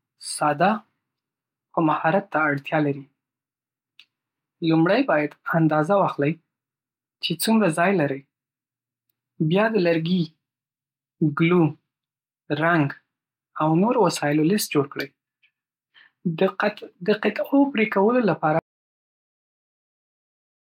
ساده خو مهارت ته اړتیا لري. لومړی باید اندازه واخلئ چې څومره ځای لری. بیا د لرګي، ګلو، رنګ او نورو وسایلو لېست جوړ کړئ. د قط - قطعو پرېکولو لپاره